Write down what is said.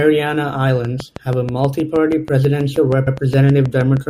Mariana Islands have a multiparty presidential representative democratic